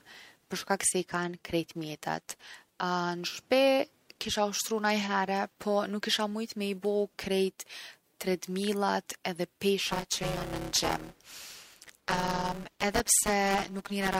për shkak se i kan krejt mjetet. n’shpi kisha ushtru najhere po nuk kisha mujt me i bo krejt treadmillat edhe peshat që jon n’gym. edhe pse nuk nihna